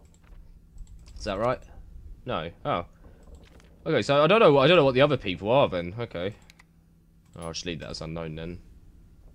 Is that right? No. Oh. Okay, so I don't know. I don't know what the other people are then. Okay. Oh, I'll just leave that as unknown then.